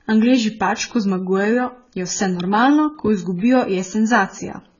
Angleži pač, ko zmagujejo, je vse normalno, ko izgubijo, je senzacija!